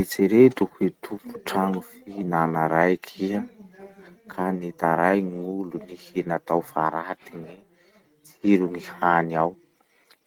Eritsereto hoe tompotragno fihinana raiky iha ka nitaray gn'olo nihina tao fa raty gny tsiron'ny hany ao.